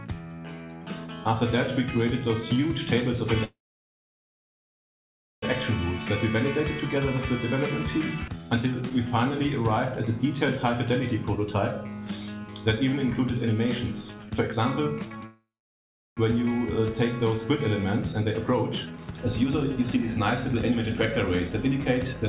After that, we created those huge tables of interaction rules that we validated together with the development team until we finally arrived at a detailed high fidelity prototype that even included animations. For example, when you uh, take those grid elements and they approach, as a user you see these nice little animated tractor rays that indicate that